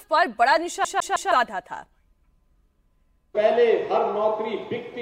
पर बड़ा निशाना साधा था पहले हर नौकरी बिकती